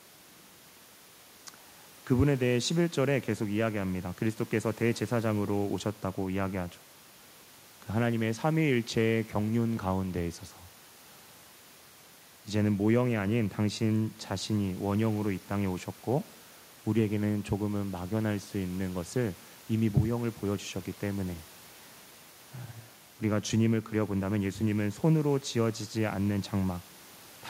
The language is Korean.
그분에 대해 11절에 계속 이야기합니다. 그리스도께서 대제사장으로 오셨다고 이야기하죠. 그 하나님의 삼위일체의 경륜 가운데 있어서 이제는 모형이 아닌 당신 자신이 원형으로 이 땅에 오셨고 우리에게는 조금은 막연할 수 있는 것을 이미 모형을 보여주셨기 때문에 우리가 주님을 그려본다면 예수님은 손으로 지어지지 않는 장막,